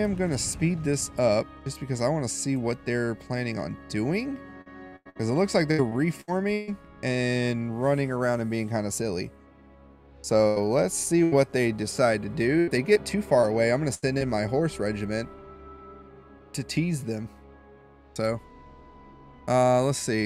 am going to speed this up just because I want to see what they're planning on doing. Because it looks like they're reforming and running around and being kind of silly. So let's see what they decide to do. If they get too far away, I'm going to send in my horse regiment to tease them. So, uh, let's see.